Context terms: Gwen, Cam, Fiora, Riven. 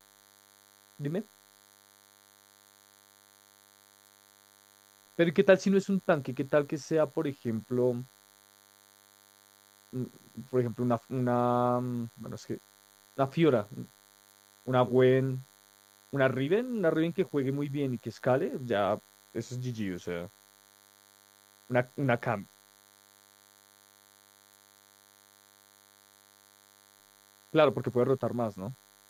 dime, pero ¿qué tal si no es un tanque? ¿Qué tal que sea, por ejemplo... mm, por ejemplo, una, una, mm, bueno, es que una Fiora, una Gwen, una Riven, una Riven que juegue muy bien y que escale, ya eso es GG, o sea, una, una Cam. Claro, porque puede rotar más, ¿no?